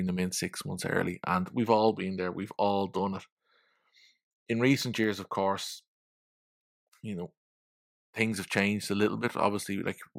them in six months early, and we've all been there. We've all done it. In recent years, of course, you know, things have changed a little bit. Obviously, like